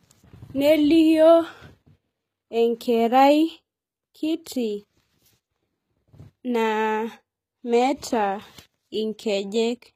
nelio enkerai kiti na meeta nkejek